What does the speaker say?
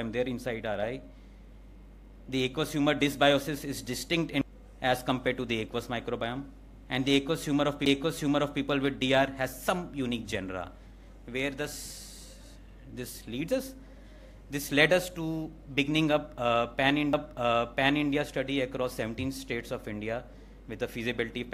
there inside our eye the aqueous humor dysbiosis is distinct in as compared to the aqueous microbiome. And the aqueous humor of people with DR has some unique genera. Where this, this leads us? This led us to beginning up a pan-India study across 17 states of India with a feasibility